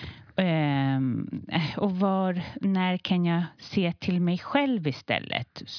Ehm, och var, när kan jag se till mig själv istället?